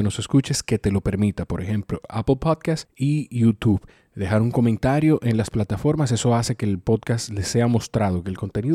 nos escuches que te lo permita, por ejemplo, Apple Podcast y YouTube. Dejar un comentario en las plataformas, eso hace que el podcast les sea mostrado, que el contenido